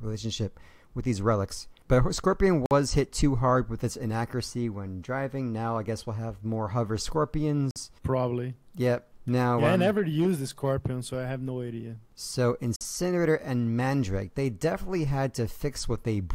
relationship with these relics but Scorpion was hit too hard with its inaccuracy when driving. Now I guess we'll have more hover Scorpions. Probably. Yep. Now yeah, um, I never used the Scorpion, so I have no idea. So Incinerator and Mandrake, they definitely had to fix what they